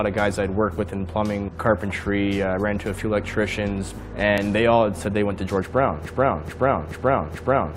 of guys I'd worked with in plumbing, carpentry, uh, ran to a few electricians, and they all said they went to George Brown.